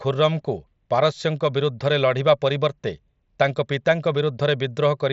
ଖୁର୍‌ରମ୍‌ଙ୍କୁ ପାରସ୍ୟଙ୍କ ବିରୁଦ୍ଧରେ ଲଢିବା ପରିବର୍ତ୍ତେ ତାଙ୍କ ପିତାଙ୍କ ବିରୁଦ୍ଧରେ ବିଦ୍ରୋହ